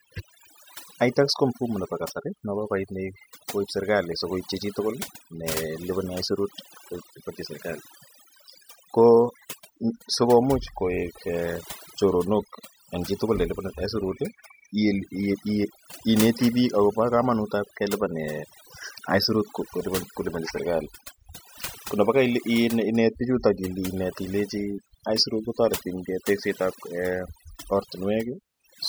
Itax ko mfumo nepo kasari ne kokoit ne kokoip serkali asikoitchi chi tugul nelipani aisurut kolipanchin serkali. Ko si komuch koek choronok eng' chi tugul ne lipani aisurut i, ineti piik akopa kamanut ap kelipan aisurut kelipanchi serkali. Ko nepai kainet pichutok inet ilechi isurut ko tareti eng' tekset ap oratinwek i,